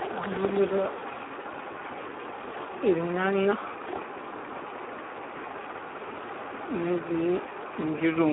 Adolita irnyanya netiibnkituunguni